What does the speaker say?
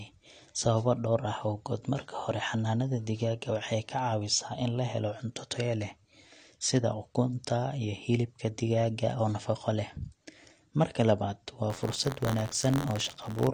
sababo dhowr ah awgood. Marka hore, xanaanada digaaga waxay ka caawisaa in la helo cunto tayo leh sida ukunta iyo hilibka digaaga oo nafaqo leh. Marka labaad, waa fursad wanaagsan oo shaqo abuur